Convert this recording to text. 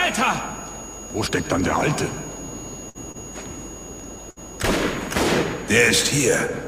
Delta! Wo steckt dann der Alte? Der ist hier. Du